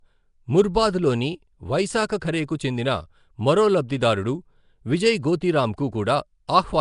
ముర్బాద్ లోని వైశాఖఖరేకు చెందిన మరో లబ్ధిదారుడు విజయ్ గోతీరాంకు కూడా ఆహ్వానం